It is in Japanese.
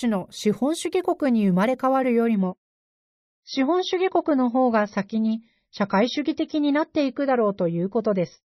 の資本主義国に生まれ変わるよりも、資本主義国の方が先に社会主義的になっていくだろうということです。